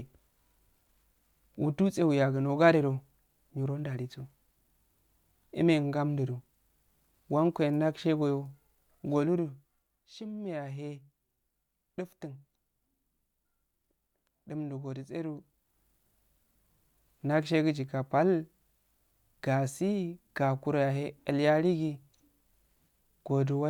gugude uyagu nogade niro nduwalu so umehe samddu do wengo ndowshigoyo woludu shim ya eh duftum dum godusedoh, ndalshegu jika pal gasi gakaroya ehh ilyaligi godu wai